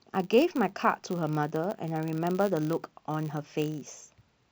I gave my card to her mother and I remember the look on her face